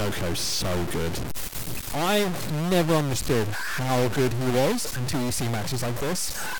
Yoko's so good. I never understood how good he was until you see matches like this